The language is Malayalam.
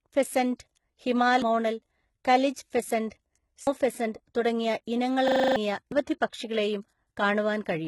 Pheasant, Himalayan monal, ​​kalij pheasant, pheasant തുടങ്ങിയ ഇനങ്ങളടങ്ങിയ നിരവധി പക്ഷികളെയും കാണുവാൻ കഴിയും.